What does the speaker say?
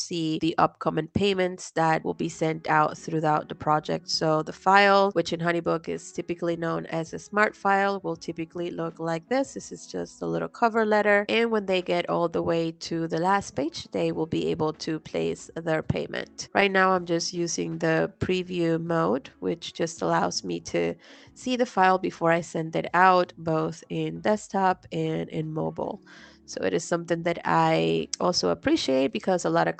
see the upcoming payments that will be sent out throughout the project. So the file, which in HoneyBook is typically known as a smart file, will typically look like this. This is just a little cover letter. And when they get all the way to the last page, they will be able to place their payment. Right now, I'm just using the preview mode, which just allows me to to see the file before I send it out, both in desktop and in mobile. So it is something that I also appreciate because a lot of